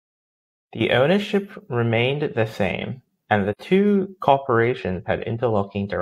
The ownership remained the same, and the two corporations had interlocking